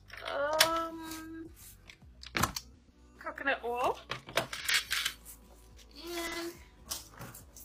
Um, coconut oil.